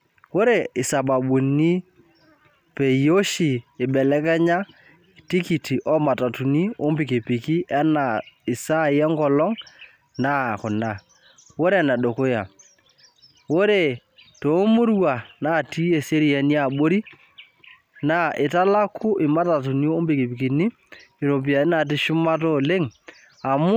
Indim oltungani niwun enkujit peyie iramatie inkishu inono, nindim sii niwun irkiek peyie enebulu lelo irkiek neyau enchan, neyau sii enkijape sidai to eloing'ang'e. Ore peyie ebulu lelo irkiek neyau enchan niindim oltungani niramatie enkishu inonok neitubulu ena inshan inkujit, inkujit naanya inkishu inonok netum kule inkishu inonok, niindim oltungani nimirr nena ile inono peyie ilaakinye inkera inonok school fees niindim oltungani